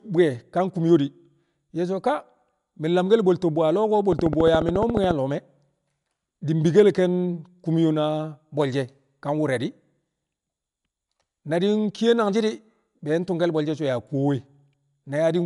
bwe ye sho min lam kel bol tobbo. bol tobbo wu ya mi noo muye loor me e din bi kel ken kumiyo na bol she ka wure di na din kee nangshi di be njung kel bol she sho ya kowe na ya din